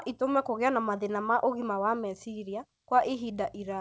itũme kũgĩe na mathĩna ma ũgima wa meciria kwa ihinda